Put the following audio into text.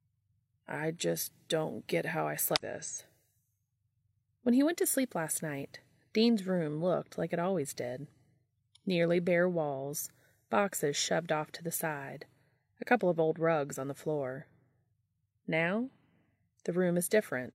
I just don't get how I slept this. When he went to sleep last night, Dean's room looked like it always did nearly bare walls, boxes shoved off to the side, a couple of old rugs on the floor. Now, the room is different.